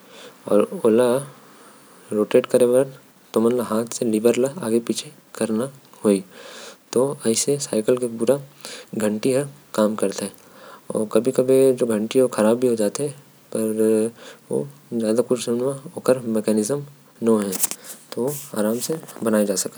ओला rotate करे बार तोमन ला लिवर का आगे पीछे करे ला पड़ते। त ऐसने घंटी ह काम करते।